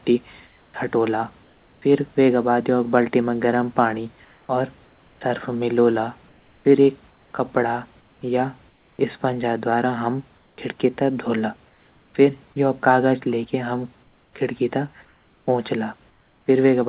मिट्टी हटो ला फिर वेगा बाद योक बाल्टी म हम पाणी और सर्फ मिलोन्ला फिर एक कपड़ा या स्पंजा द्वारा हम खिड़की त ध्वोला फिर योक काग़ज़ ल्ये के हम खिड़की त पोंछला फिर वेगा